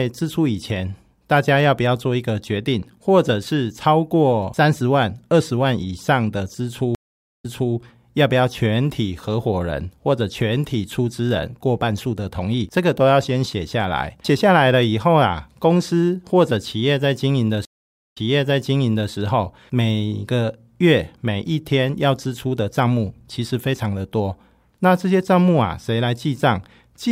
支出以前，大家要不要做一个决定？或者是超过三十万、二十万以上的支出？要不要全体合伙人或者全体出资人过半数的同意？这个都要先写下来。写下来了以后啊，公司或者企业在经营的时候，每个月每一天要支出的账目其实非常的多。那这些账目啊，谁来记账？记